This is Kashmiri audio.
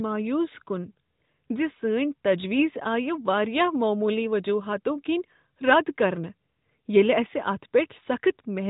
مایوس کن ز سٲنۍ تجویز آیہ واریاہ معمولی وجوہاتو کِنۍ رد کرنہٕ ییٚلہ اسہ اتھ پیٹھ سخت